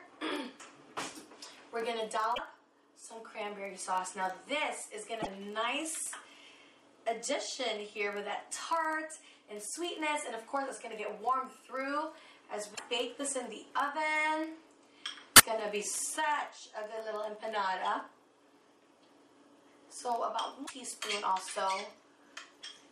We're gonna dollop some cranberry sauce. Now this is gonna a nice addition here with that tart and sweetness and of course it's going to get warmed through as bake this in the oven. going to be such a good little empanada. So about teaspoon also